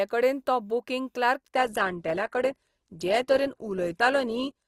कडेन तो booking clerk त्या जाण्टेल्याकडेन जे तरेन उलयतालो न्ही,